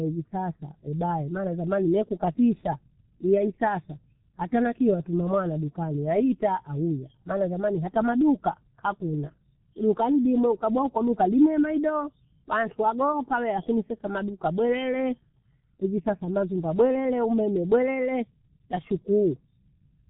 hivi sasa ebaye, maana zamani nekukatisa hiya hisasa hata nakia mtume mwana dukani aitaa hauya, maana zamani hata maduka hakuna. Ukandimo ubwawa koluka limema idoo washwaghoka wee lakini sasa maduka bwelele, hivi sasa mazumbwa bwelele, meme bwelele tashukulu.